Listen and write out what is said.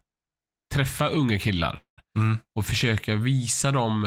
träffa unga killar mm. och försöka visa dem